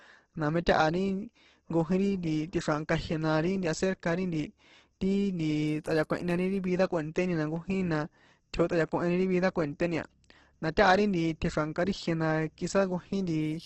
na mé taha ri nkojín ri nti tjénxra̱nka ijie na ri nkehe acerca ri nti ti nti tsꞌayakuehñani ri vida kue̱nténi na nkojíni na tjejótꞌayakoheni ri vida kuénténi a na táha ri tjexranka ri ijiena quizás nkjín ri